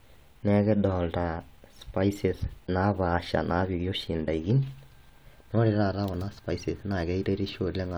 neekidolta spices napaasha napiiki oshi entaiki, ore taata kuna spice naa keretisho oleng'